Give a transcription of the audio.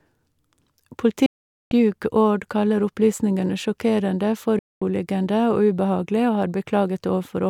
Politisjef Hugh Orde kaller opplysningene «sjokkerende, foruroligende og ubehagelig», og har beklaget overfor